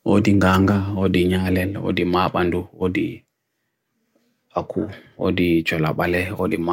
wo di nga hanga, wo di nga allen, wo di maa bandu, wo di aku, wo di chola bale, wo di